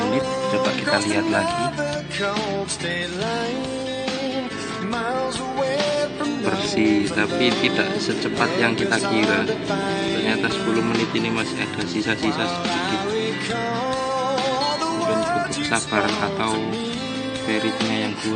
kita lihat lagi bersih tapi tidak secepat yang kita kira ternyata 10 menit ini masih ada sisa-sisa sedikit mungkin cukup sabar atau spiritnya yang